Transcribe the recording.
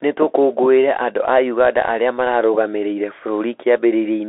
Nĩtũkũngũĩre andũ a ũganda arĩa marũgamĩrĩire bũrũri kĩambĩrĩria-inĩ